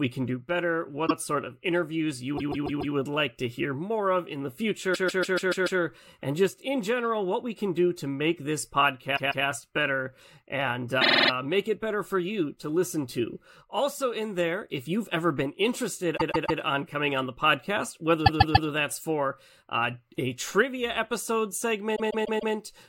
we can do better, what sort of interviews you would like to hear more of in the future, and just in general, what we can do to make this podcast better and uh, make it better for you to listen to. Also, in there, if you've ever been interested on coming on the podcast, whether that's for uh, a trivia episode segment